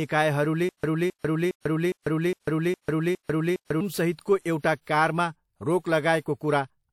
निकायहरूले बम सहितको एउटा कारमा रोक लगाएको कुरा